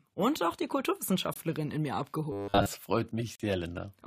Und auch die Kulturwissenschaftlerin in mir abgeholt. Das freut mich sehr, Linda.